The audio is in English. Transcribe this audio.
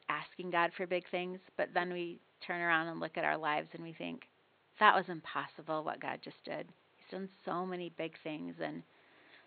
asking God for big things, but then we turn around and look at our lives and we think, that was impossible what God just did. He's done so many big things. And